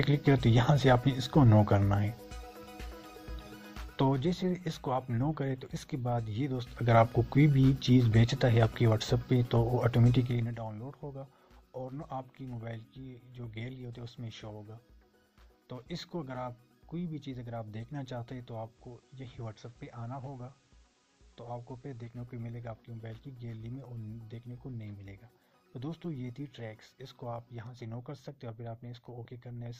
click करें तो यहाँ से आपने इसको नो करना है तो जैसे इसको आप नो करें तो इसके बाद ये दोस्त अगर आपको कोई भी चीज़ बेचता है आपके व्हाट्सअप पे तो वो ऑटोमेटिकली ना डाउनलोड होगा और ना आपकी मोबाइल की जो गैलरी होती है उसमें शो होगा तो इसको अगर आप कोई भी चीज़ अगर आप देखना चाहते हैं तो आपको यही व्हाट्सअप पे आना होगा तो आपको पे देखने को मिलेगा आपकी मोबाइल की गैलरी में और देखने को नहीं मिलेगा तो दोस्तों ये थी ट्रैक्स इसको आप यहाँ से नो कर सकते हो फिर आपने इसको ओके करना है